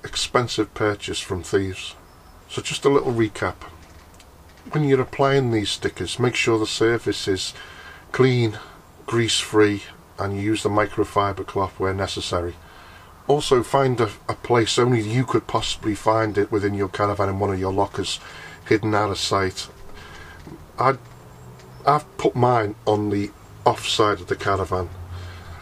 expensive purchase from thieves. So just a little recap. When you're applying these stickers, make sure the surface is clean, grease-free and you use the microfiber cloth where necessary. Also find a, a place only you could possibly find it within your caravan in one of your lockers hidden out of sight. I, I've put mine on the off side of the caravan.